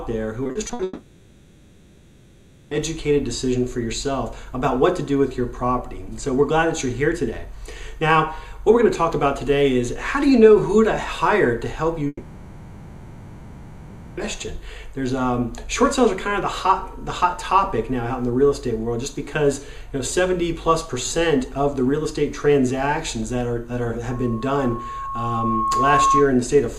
there who are just trying educated decision for yourself about what to do with your property. And so we're glad that you're here today. Now, what we're going to talk about today is how do you know who to hire to help you question. There's um, short sales are kind of the hot the hot topic now out in the real estate world, just because you know 70 plus percent of the real estate transactions that are that are have been done um, last year in the state of